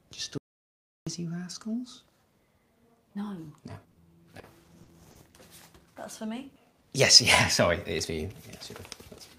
still Quizzy Rascals? No. No. No. That's for me? Yes, yeah, sorry, it is for you. Yeah, sure.